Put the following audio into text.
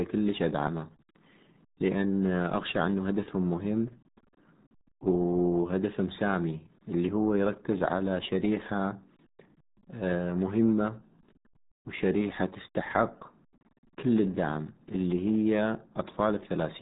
كلش ادعما ، لان اغشع انو هدفم مهم وهدفم سامي الي هو يركز على شريحة مهمة وشريحة تستحق كل الدعم ، الي هي أطفال الثلاسيميا